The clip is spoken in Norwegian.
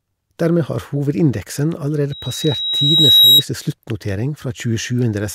Dermed har hovedindeksen allerede passert tidenes høyeste sluttnotering fra 27.